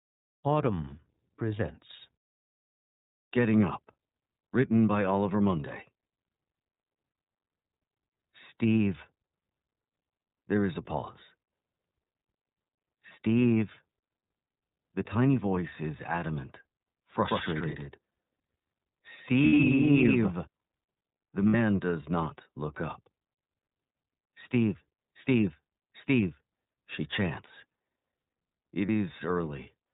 Audm presents Getting Up, written by Oliver Munday. Steve. There is a pause. Steve. The tiny voice is adamant, frustrated. Steve. The man does not look up. Steve, Steve, Steve, she chants. It is early